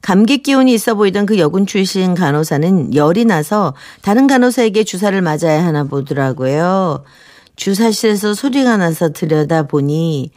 감기 기운이 있어 보이던 그 여군 출신 간호사는 열이 나서 다른 간호사에게 주사를 맞아야 하나 보더라고요. 주사실에서 소리가 나서 들여다보니